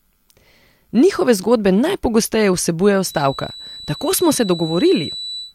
Njihove zgodbe najpogosteje vsebujejo stavka: "Tako smo se dogovorili!